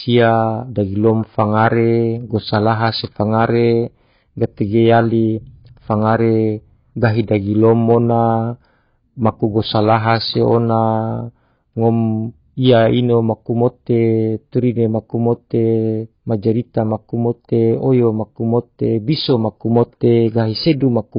mansia dagilom fangare gosa laha se fangare gate ge yali fangare gahi dagilom ona, maku gosa laha se ona, ngom ia ino maku mote, trine maku mote, majarita maku mote, oyo maku mote, biso maku mote, gahi sedu maku